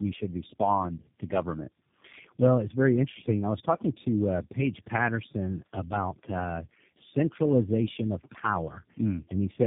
we should respond to government. Well, it's very interesting. I was talking to uh, Paige Patterson about uh, centralization of power, mm. and he said